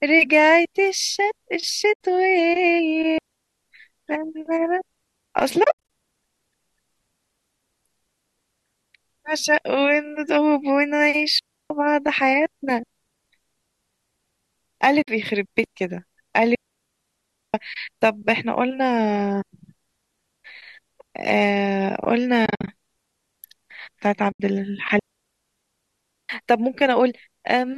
رجعت الشت الشتوية اصلا عشق ونتوب ونعيش بعض حياتنا الف يخرب بيت كده الف طب احنا قلنا آه قلنا بتاعت عبد الحليم طب ممكن اقول